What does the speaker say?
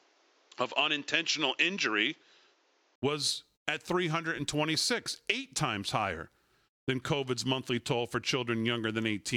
of unintentional injury was at 326, eight times higher than COVID's monthly toll for children younger than 18.